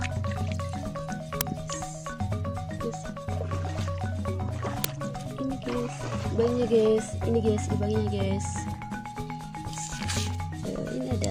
ini guys lubangnya guys ini guys lubangnya guys eh, ini ada